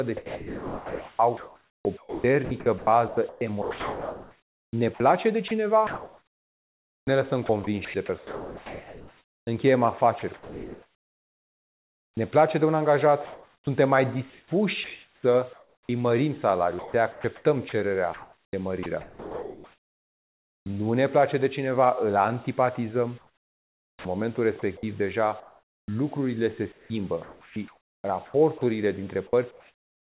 deciziile noastre au o puternică bază emoțională. Ne place de cineva? Ne lăsăm convinși de persoana respectivă încheiem afaceri cu el. Ne place de un angajat, suntem mai dispuși să îi mărim salariul, să acceptăm cererea de mărire a salariului. Nu ne place de cineva, îl antipatizăm. În momentul respectiv, deja lucrurile se schimbă și raporturile dintre părți